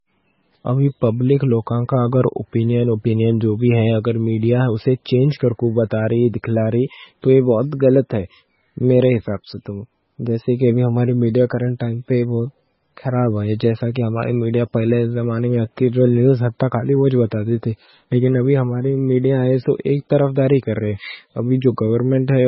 ابھی پبلک لوگاں کا اگر اوپینین، اوپینین جو بھی ہے، اگر میڈیا اسے چینج کرکو بتا رہی، دکھلا رہی تو یہ بہت غلط ہے، میرے حساب سے تو۔ جیسے کہ ہماری میڈیا کرنٹ ٹائم پہ خراب ہے۔ جیسا کہ ہماری میڈیا پہلے زمانے میں ہتی، جو نیوز ہتی خالی وہی بتا دیتے۔ لیکن ابھی ہماری میڈیا آئے تو ایک طرفداری کر رہے۔ ابھی جو گورنمنٹ ہے